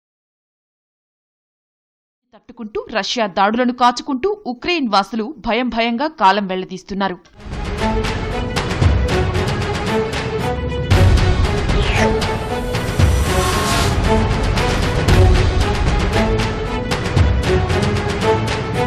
కఠినంగా మారిన వేళ గడ్డకట్టే చలిని తట్టుకుంటూ రష్యా దాడులను కాచుకుంటూ ఉక్రెయిన్ వాసులు భయం భయంగా కాలం వెళ్లదీస్తున్నారు